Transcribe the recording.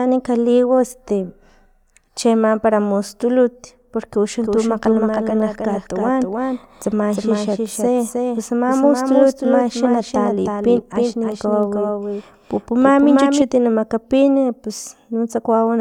kaliw este cheama para mustulut porque uxan tu makgalamaka nak katuwan tsamaxa xatse pus ama mustulut manxa natalipin axni kawawi pupuma min chuchut na makapin pus nuntsa kawawi